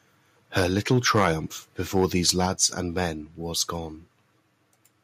Her little triumph before these lads and men was gone.